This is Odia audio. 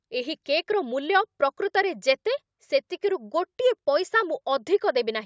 ଏହି କେକ୍‌ର ମୂଲ୍ୟ ପ୍ରକୃତରେ ଯେତେ, ସେତିକିରୁ ଗୋଟିଏ ପଇସା ମୁଁ ଅଧିକ ଦେବି ନାହିଁ!